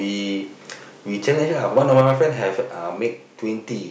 we we challenge lah one of my friend have uh make twenty